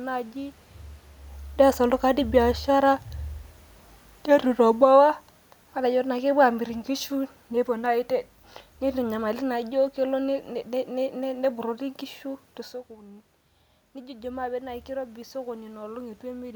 naaji nees oltungani biashara netu itoboa, nepuo naaji amirr inkishu, nepuo naaji kelo ne tum nepurrorri inkishu te sokoni, naijo kirobi sokoni inoolong eitu